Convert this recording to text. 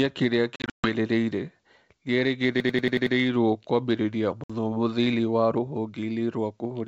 kĩrĩa kĩrũmĩrĩire nĩ erĩgĩrĩirũo kwambĩrĩria mathomo thĩiniĩ wa rũhonge-inĩ rwa kũhoria